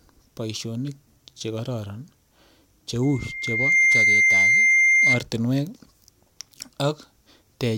boisionik chekororon cheu chebo ortinwek ak